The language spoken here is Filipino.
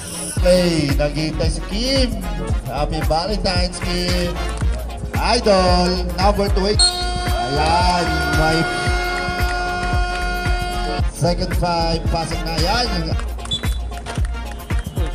Okay, naghihintay si Kim. Happy Valentine's, Kim. Idol, number 2. Ayan, may second five, pasok na yan.